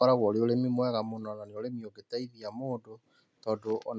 ũkoragwo ũrĩ ũrĩmi mwega mũno na nĩ ũrĩmi ũngĩteithia mũndũ tondũ ona